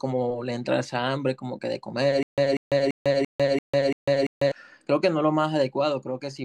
como, le entra esa hambre como que de comer Creo que no es lo más adecuado, creo que si